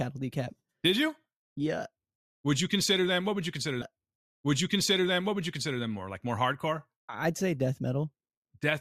Cattle Decap. Did you? Yeah. Would you consider them? What would you consider them more? Like more hardcore? I'd say death metal. Death